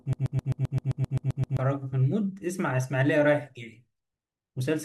تخرجك من المود اسمع اسماعيليه رايح جاي مسلسل